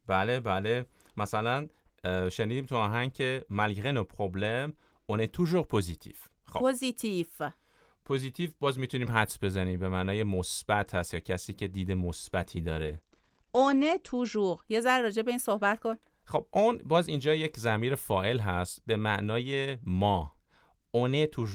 بله بله مثلا شنیدیم تو آهنگ که و پروبلم اون توجور پوزیتیف خب. پوزیتیف پوزیتیف باز میتونیم حدس بزنیم به معنای مثبت هست یا کسی که دید مثبتی داره اونه توجور یه ذره راجع به این صحبت کن خب اون باز اینجا یک زمیر فائل هست به معنای ما اونه